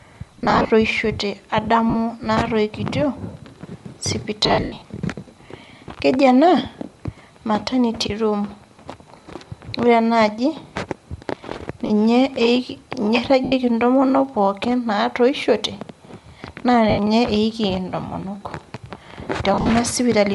natoishote adamu natoikitio sipitali . Keji ena maternity room ,ore enaaji , ninye iragieki ntomonok pookin natoishote naa ninye eiki ntomonok tekuna sipitalini